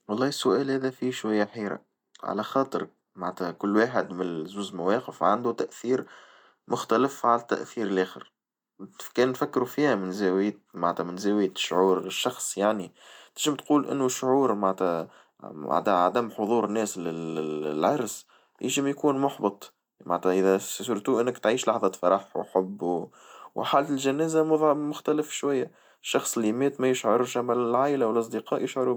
والله السؤال هذا فيه شوية حيرة، على خاطري معناتها كل واحد بالذوس مواقف عندو تأثيرمختلف على التأثير الآخر، كان نفكرو فيها من زاوية معنتها من زاوية شعور شخص يعني، تنجم تقول إنو شعور معنتها عدم حضور ناس للعرس نجم يكون محبط معنتا سورتو إنك تعيش لحظة فرح وحب ، وحالة الجنازة الوظع مختلف شوية الشخص اللي مات ما يشعرش أما العائلة و الأصدقاء يشعروا